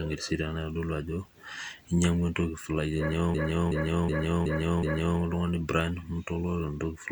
naitodolu ajo inyangua entoki